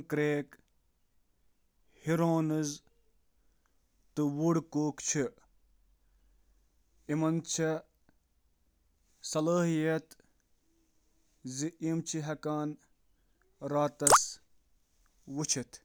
باقی۔